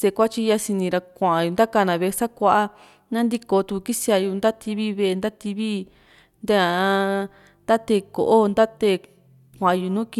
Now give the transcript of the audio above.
sée kuatyi kuan´yu ntakana ve´e sakua nantikotu kuu kisia´yu ntativi ve´e ntativi nteaa ntatee ko´o ntate kua´n yu nùù